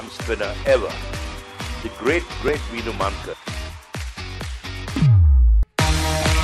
spinner ever, the great, great Vinu Mankar.